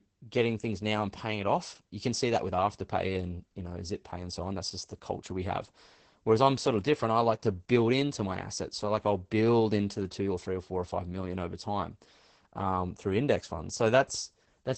getting things now and paying it off. You can see that with Afterpay and you know Zip Pay and so on. That's just the culture we have. Whereas I'm sort of different. I like to build into my assets. So like I'll build into the two or three or four or five million over time um, through index funds. So that's that's